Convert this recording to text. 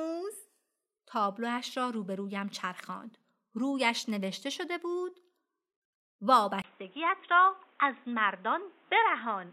تابلوش را روبرویم چرخاند. رویش نوشته شده بود وابستگیت را از مردان برهان